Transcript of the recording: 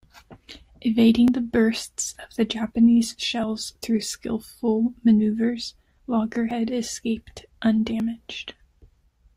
Evading the bursts of the Japanese shells through skillful maneuvers, "Loggerhead" escaped undamaged.